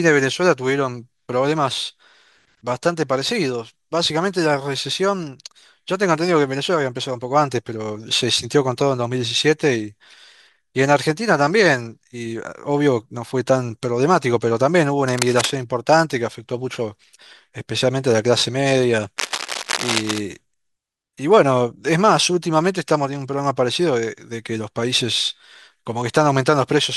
y Venezuela tuvieron problemas bastante parecidos. Básicamente la recesión, yo tengo entendido que en Venezuela había empezado un poco antes, pero se sintió con todo en 2017 y, y en Argentina también. Y ah, obvio no fue tan problemático, pero también hubo una inmigración importante que afectó mucho, especialmente a la clase media. y Y bueno, es más, últimamente estamos teniendo un problema parecido de, de que los países como que están aumentando los precios